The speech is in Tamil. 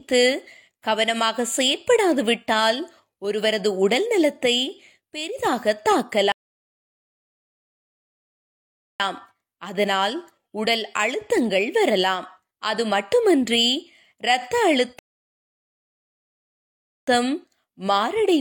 கவனமாக செயற்படாது விட்டால் ஒருவரது உடல் நலத்தை பெரிதாக தாக்கலாம் அதனால் உடல் அழுத்தங்கள் வரலாம் அது மட்டுமன்றி இரத்த அழுத்தம் மாரடைப்பு